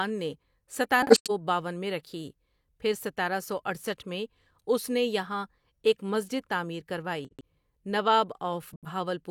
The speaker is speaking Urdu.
خان نے ستارہ سو باون میں رکھی پھر ستارہ سو اٹھسٹھ میں اس نے یہاں ایک مسجد تعمیر کروائی نواب آف بہاولپور